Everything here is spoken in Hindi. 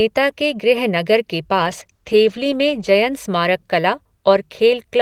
के गृहनगर के पास थेवली में जयन स्मारक कला और खेल